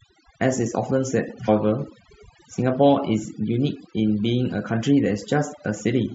as is often said however Singapore is unique in being a country that's just a city